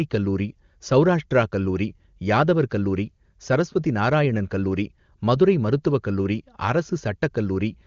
மதுரைக்கல்லூரி சௌராஷ்ட்ரா கல்லூரி யாதவர் கல்லூரி சரஸ்வதி நாராயணன் கல்லூரி மதுரை மருத்துவக்கல்லூரி அரசு சட்டக்கல்லூரி